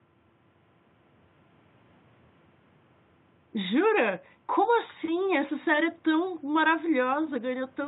Jura? Como assim? Essa série é tão maravilhosa, ganhou